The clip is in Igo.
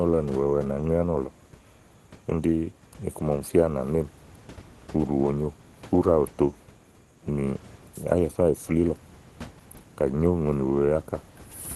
nɔ̀lɔ nì wɛwɛ ŋe ánɔ̀lɔ. úni ɖí iku ma ɔmi fíà nà nɔémì, ùɖùènyo, úɖàòto, nì àjafá eflílɔ, kà nyó ùŋonì wèe ákà